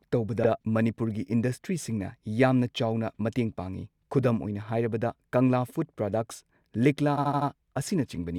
ꯇꯧꯕꯗ ꯃꯅꯤꯄꯨꯔꯒꯤ ꯏꯟꯗꯁꯇ꯭ꯔꯤꯁꯤꯡꯅ ꯌꯥꯝꯅ ꯆꯥꯎꯅ ꯃꯇꯦꯡ ꯄꯥꯡꯏ ꯈꯨꯗꯝ ꯑꯣꯏꯅ ꯍꯥꯏꯔꯕꯗ ꯀꯪꯂꯥ ꯐꯨꯗ ꯄ꯭ꯔꯗꯛꯁ ꯂꯤꯛꯂꯥ ꯑꯁꯤꯅꯆꯤꯡꯕꯅꯤ